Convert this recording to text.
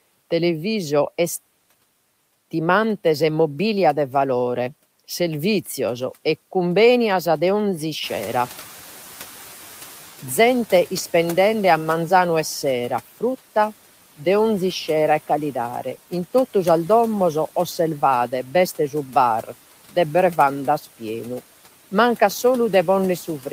Televisio e mobilia de valore, servizios e cumbenias de 'onzi iscera. Zente ispendende a manzanu e sera, frutta de 'onzi iscera e calidade, in totu sas domos ossevade, b'est su bar de pienu. Mancat solu de ponner su